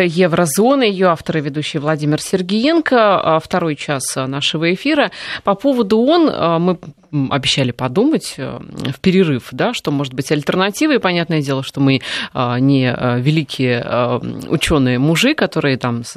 Еврозона. Ее автор и ведущий Владимир Сергиенко. А, второй час а, нашего эфира. По поводу он а, мы обещали подумать в перерыв, да, что может быть альтернативой. Понятное дело, что мы не великие ученые мужи, которые там